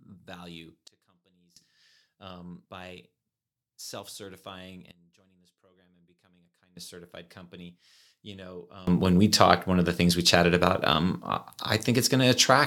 value to companies um, by self-certifying and joining this program and becoming a kindness certified company you know um, when we talked one of the things we chatted about um, i think it's going to attract